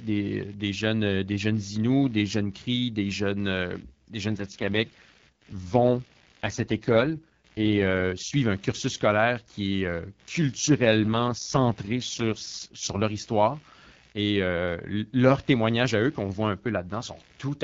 des, jeunes, des jeunes Zinou, des jeunes Cris, des jeunes, des jeunes Atikamekw vont à cette école et euh, suivent un cursus scolaire qui est euh, culturellement centré sur, sur leur histoire. Et euh, leurs témoignages à eux, qu'on voit un peu là-dedans, sont tout